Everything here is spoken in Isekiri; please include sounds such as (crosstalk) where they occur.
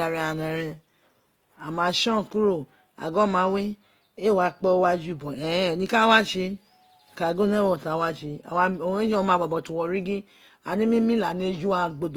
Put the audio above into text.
ara ene, a ma tson kuro ama we ee kpe owa jubogho (unintelligible) niko owun a wa tse kagin ene ma urua tene wa tse owun re tse oma bobo fi wori gin a nemi mu la ni eju aghan gbodo